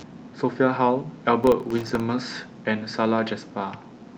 Sophia Hull Albert Winsemius and Salleh Japar